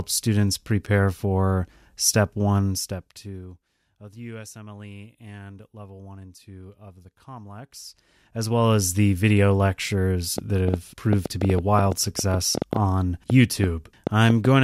students prepare for step one, step two of the USMLE, and level one and two of the Comlex as well as the video lectures that have proved to be a wild success on YouTube. I'm going